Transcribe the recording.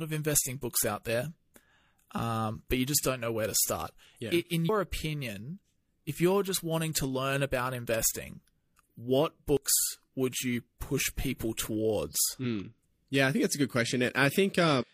of investing books out there, um, but you just don't know where to start. Yeah. In your opinion, if you're just wanting to learn about investing, what books would you push people towards? Mm. Yeah, I think that's a good question. And I think um,